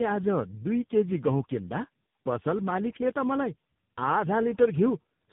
आज दुई केजी गहुँ किन्दा पसल मालिकले त मलाई आधा लिटर घिउ